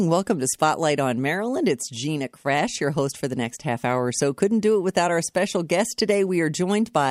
Welcome to Spotlight on Maryland. It's Gina Crash, your host for the next half hour or so. Couldn't do it without our special guest today. We are joined by